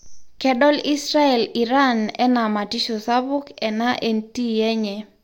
Kedol Israel Iran ena matisho sapuk ena entii enye